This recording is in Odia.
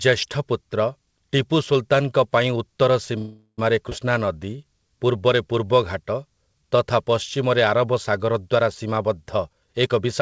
ଜ୍ୟେଷ୍ଠ ପୁତ୍ର, ଟିପୁ ସୁଲ୍‌ତାନ୍‌ଙ୍କ ପାଇଁ ଉତ୍ତର ସୀମାରେ କୃଷ୍ଣା ନଦୀ, ପୂର୍ବରେ ପୂର୍ବ ଘାଟ, ତଥା ପଶ୍ଚିମରେ ଆରବ ସାଗର ଦ୍ଵାରା ସୀମାବଦ୍ଧ ଏକ